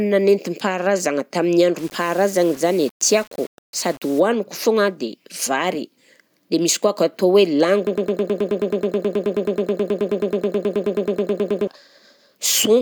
hanina nentim-paharazagna tamin'ny androm-paharazagna zany tiako sady hohaniko foagna dia vary, dia misy koa katao hoe lango, sogno.